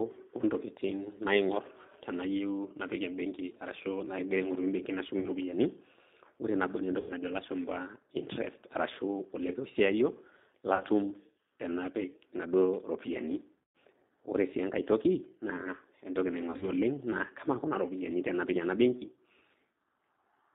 oontokitin naing'orr tenayieu napik ebenki arashu agira aing'oru ebenki nashumie iropiyiani ore nabo naa entoki nano ilashumba interest olekosiayio latum tenapik enaduo iropiyiani ore sii engae toki naa entoki naing'ori oleng' naa kamaa toi Kuna iropiyiani tenapik ena ebenki,